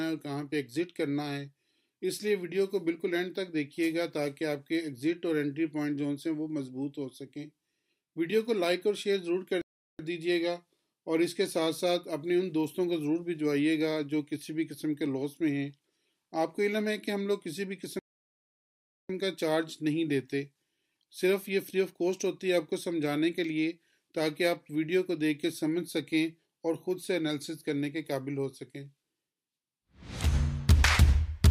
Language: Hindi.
है और कहाँ पे एग्ज़िट करना है इसलिए वीडियो को बिल्कुल एंड तक देखिएगा ताकि आपके एग्ज़िट और एंट्री पॉइंट जो हैं वो मज़बूत हो सकें वीडियो को लाइक और शेयर ज़रूर कर दीजिएगा और इसके साथ साथ अपने उन दोस्तों को ज़रूर भिजवाइएगा जो किसी भी किस्म के लॉस में हैं आपको इलम है कि हम लोग किसी भी किस्म का चार्ज नहीं लेते सिर्फ ये फ्री ऑफ कॉस्ट होती है आपको समझाने के लिए ताकि आप वीडियो को देख के समझ सकें और ख़ुद से एनालिसिस करने के काबिल हो सकें